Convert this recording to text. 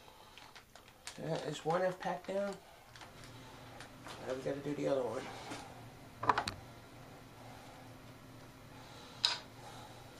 There's one F-pack down. Now we've got to do the other one.